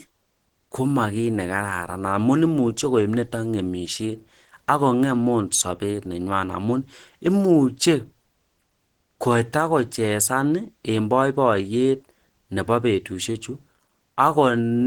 koma kiiit nagararan amuun imuche koib oot niton ngemisyet, ak kongem oot sobeet nenywan amuun imuche kotagochesan iih en boiboiyet nebo betushek chu ago